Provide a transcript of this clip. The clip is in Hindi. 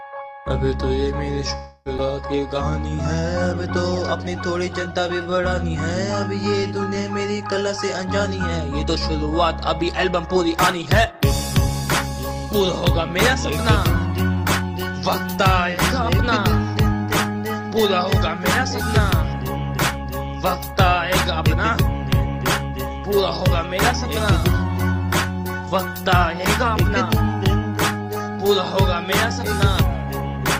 अबे तो ये मेरी शुरुआत की कहानी है अबे तो अपनी थोड़ी जनता भी बढ़ानी है अब ये दुनिया मेरी कला से अनजानी है ये तो शुरुआत अभी एल्बम पूरी आनी है पूरा होगा मेरा सपना वक्त आएगा अपना पूरा होगा मेरा सपना वक्त आएगा अपना पूरा होगा मेरा सपना वक्त आएगा अपना पूरा होगा मेरा सपना